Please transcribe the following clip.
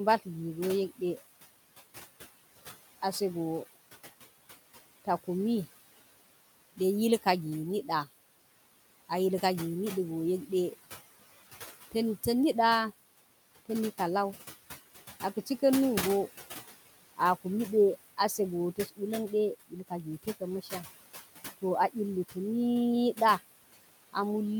mba̱ gi go yet de a se go ta kumi yil kami nida, a yilka niɗago yek de taniɗa tani ka lan, a ka̱ cika̱n nugo a kumi de a se go tas wulan yilka git e ka mashan to a illu tami da, a mulli